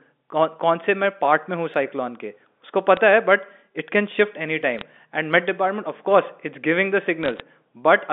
कौन कौन से मैं पार्ट में हूँ साइक्लॉन के उसको पता है but it can shift any time and met department of course it's giving the signals but